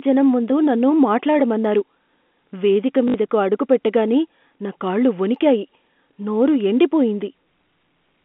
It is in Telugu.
జనం ముందు నన్ను మాట్లాడమన్నారు. వేదిక మీదకు అడుగుపెట్టగానే నా కాళ్లు వణికాయి, నోరు ఎండిపోయింది.